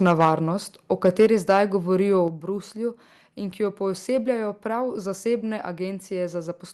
varnost, o kateri zdaj govorijo v Bruslju, in ki jo poosebljajo prav zasebne agencije za